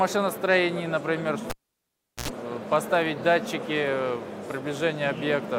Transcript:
машиностроении, например, чтобы поставить датчики приближения объектов,